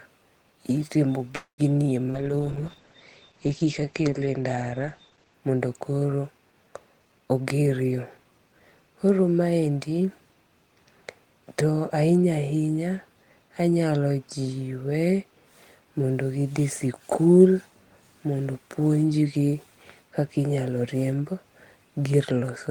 iriembo ginie malongo' ekika akele e ndara mondo koro oger yo, koro maendi to ahinya hinya anyalo jiwe mondo githi sikul mondo opunjgi kaka inyalo riemb gir loso